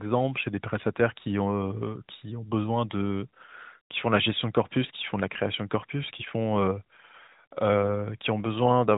exemple, chez des prestataires qui ont euh, qui ont besoin de qui font de la gestion de corpus, qui font de la création de corpus, qui font euh, euh, qui ont besoin